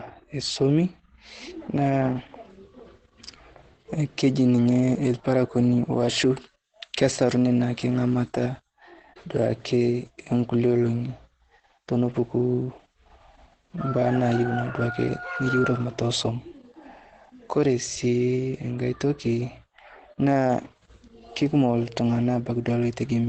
esomi naa keji ninye elparakoni oashu kesaruni naake ng'amata duake enkule elong'i tenepuku baa nayeuni duake niyeu naa duake bata eswom. Kore sii nkae toki naa keikumok ltung'ana abaki duake loitegemea